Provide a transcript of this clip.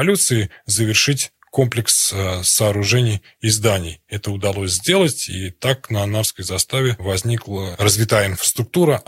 революции завершить комплекс э, сооружений и зданий. Это удалось сделать, и так на Анарской заставе возникла развитая инфраструктура,